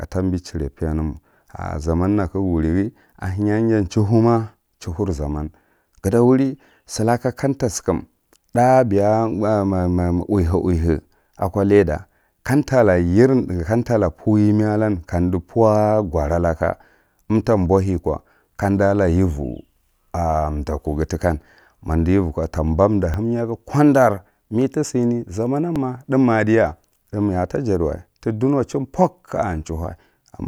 katabi churipe nemar zaman na kagu wurighi ahenya ija chanhu ma chanhur zaman, ga ta wuri silaka kanta sikum thá beya ma ma uhe uha, ako ledar kamtala yen katadu puw ime’ala kamdu puw a goral aka umta bohe ko ka umda la yuro thdakku tikan ma umdi yuvoko tabam da hemyaghi kondary mw tisane zaman nama thu’m ar diya thùm ya a jadiwa, tudona chum pouk ka a chnhu, amma